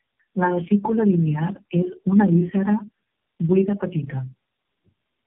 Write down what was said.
La vesícula biliar és una víscera buida petita.